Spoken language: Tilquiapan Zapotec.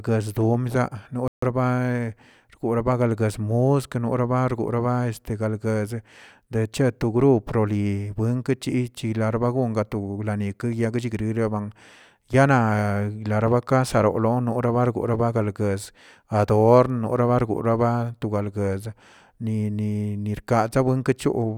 galguerdomina nor bahe rgolba galguedmor kenoraba noraba zitegalguezə de chete grup proli le buen kechich larga bagon kato wlaneke nekchegrekə yana larabakasa noraglon ora bargol bagale ador norabargul to balguezə ni ni nirkaza buenke yoo